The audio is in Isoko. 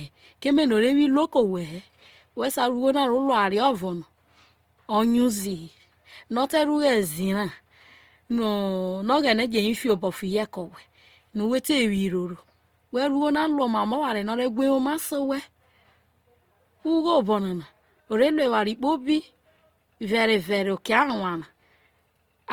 vere vere oke awna